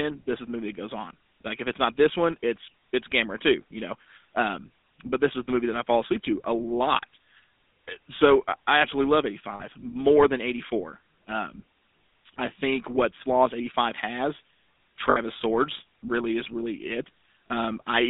ten, this is the movie that goes on. Like if it's not this one, it's it's Gamera too. You know, um, but this is the movie that I fall asleep to a lot. Uh, so I absolutely love 85 more than 84. Um, I think what Flaws 85 has, Travis Swords really is really it. I